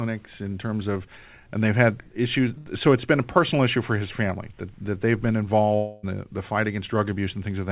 clinics in terms of, and they've had issues. So it's been a personal issue for his family that, that they've been involved the, the fight against drug abuse and things of